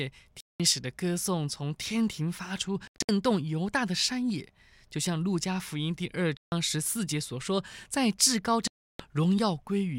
天使的歌颂从天庭发出，震动犹大的山野，就像路加福音第二章十四节所说：“在至高之荣耀归于